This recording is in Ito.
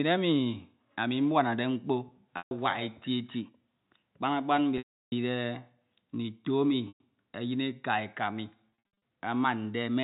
emi ami mbuanade mkpo awak eti. Akpan Akpan mbin edide ndito emi eyin ekaeka mi amande me